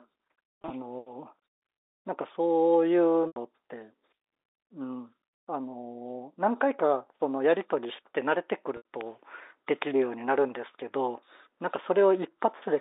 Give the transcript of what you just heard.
あの、なんかそういうのって、うん、あのー何回かそのやりとりして慣れてくるとできるようになるんですけど、なんかそれを一発で